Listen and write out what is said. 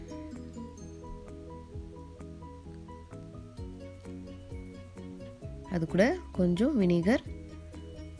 அது கூட கொஞ்சம் வினிகர்